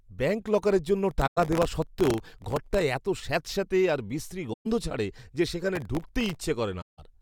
Bank লকারের জন্য টাকা দেওয়া সত্ত্বেও ঘরটায় এত স্যাঁতস্যাঁতে আর বিশ্রী গন্ধ ছাড়ে যে সেখানে ঢুকতেই ইচ্ছে করে না আমার।